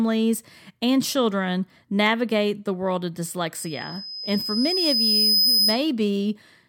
families and children navigate the world of dyslexia. And for many of you who may be